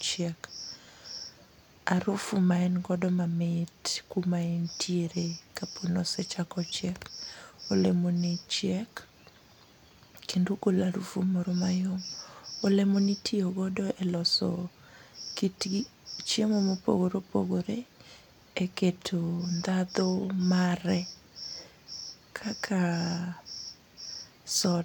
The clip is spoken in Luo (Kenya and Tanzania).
kochiek arufu ma en go mamit kuma entiere kapo ni osechiek. Olemo ni chiek kendo golo arufu moro mayom olemo ni itiyo godo e loso kit chiemo mopogore opogore e keto ndhadhu mare kaka soda,